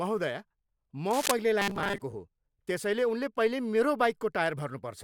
महोदया, म पहिले लाइनमा आएको हो, त्यसैले उनले पहिले मेरो बाइकको टायर भर्नुपर्छ।